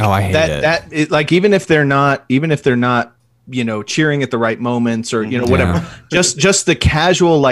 oh, that, it. that it, like even if they're not, even if they're not, you know, cheering at the right moments or you know mm-hmm. whatever, yeah. just just the casual like